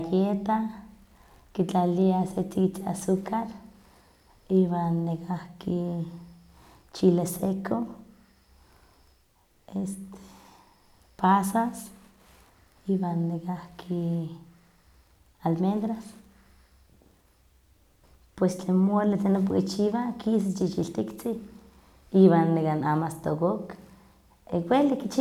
galleta, kitlaliliah se tzikitzin azucar, iwan nekahki chile seco, este pasas, iwan nekahki, almendras, pues tlen mole tlen ompa kichiwah kisa chichiltiktzin iwan neka amo asta kokok, welik